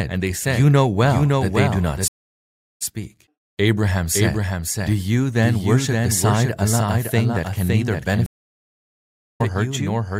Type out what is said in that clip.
and they said, You know well that they do not Abraham said, Do you then worship beside Allah a thing that can neither benefit nor hurt you?